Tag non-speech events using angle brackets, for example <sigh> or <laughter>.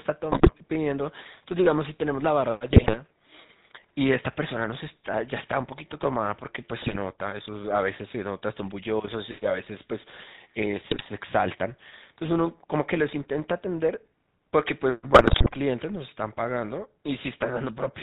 está tom- pidiendo. Entonces digamos si tenemos la barra llena. Y esta persona nos está, ya está un poquito tomada porque pues se nota, esos a veces se nota, son bullosos y a veces pues eh, se, se exaltan. Entonces uno como que los intenta atender porque pues bueno, son clientes, nos están pagando y si están dando <laughs> propina